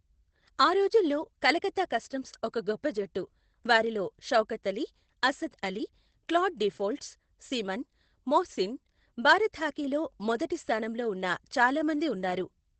ఆ రోజుల్లో కలకత్తా కస్టమ్స్ ఒక గొప్ప జట్టు, వారిలో Shaukat Ali, Asad Ali, Claude Deefholts, Seaman, Mohsin, భారత హాకీలో మొదటిస్థానంలో ఉన్న చాలా మంది ఉన్నారు.